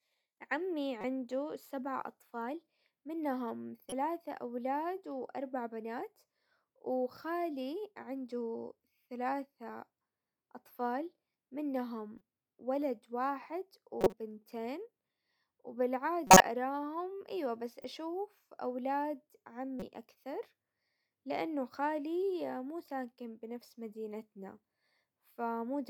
عمي عنده سبع اطفال، منهم ثلاثة اولاد واربع بنات، وخالي عنده ثلاثة اطفال، منهم ولد واحد وبنتين، وبالعادة اراهم ايوا بس اشوف اولاد عمي اكثر، لانه خالي مو ساكن بنفس مدينتنا فمو